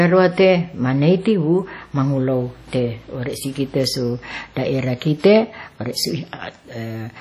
raroa te maneiti wu mangolow te ore' sikite su daerah kite ore'